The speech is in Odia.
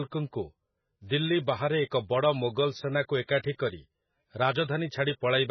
ମୁଲ୍‌କଙ୍କୁ ଦିଲ୍ଲୀ ବାହାରେ ଏକ ବଡ଼ ମୋଗଲ ସେନାକୁ ଏକାଠି କରି ରାଜଧାନୀ ଛାଡ଼ି ପଳାଇବାକୁ